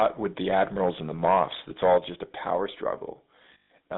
with the admirals and the Moffs. It's all just a power struggle.